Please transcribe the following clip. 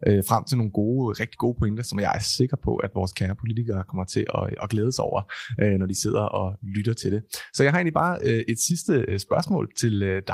øh, frem til nogle gode, rigtig gode pointer, som jeg er sikker på, at vores kære politikere kommer til at, at glæde sig over, øh, når de sidder og lytter til det. Så jeg har egentlig bare øh, et sidste øh, spørgsmål til øh,